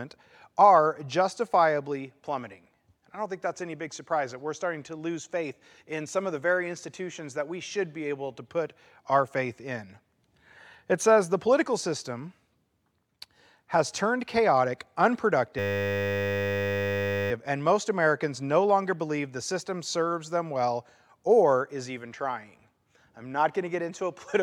are justifiably plummeting. I don't think that's any big surprise that we're starting to lose faith in some of the very institutions that we should be able to put our faith in. It says the political system has turned chaotic, unproductive, and most Americans no longer believe the system serves them well or is even trying. I'm not going to get into a political